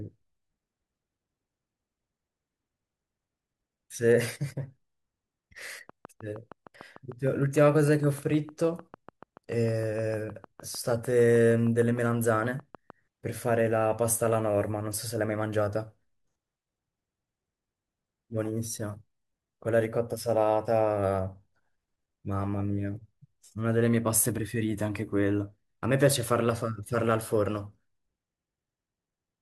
Sì. Sì. L'ultima l'ultima cosa che ho fritto. eh, sono state mm, delle melanzane per fare la pasta alla norma, non so se l'hai mai mangiata. Buonissima. Con la ricotta salata, mamma mia. Una delle mie paste preferite anche quella. A me piace farla, fa- farla al forno.